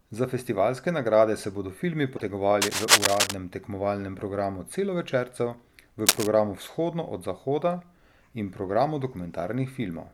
Za festivalske nagrade se bodo filmi potegovali v uradnem tekmovalnem programu celovečercev, v programu Vzhodno od zahoda in programu dokumentarnih filmov.